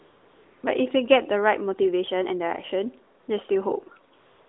but if they get the right motivation and direction there's still hope